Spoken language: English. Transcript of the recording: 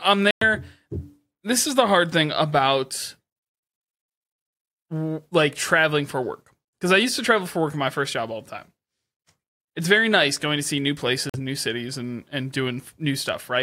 I'm there. This is the hard thing about like traveling for work. Because I used to travel for work in my first job all the time it's very nice going to see new places, new cities, and and doing new stuff, right?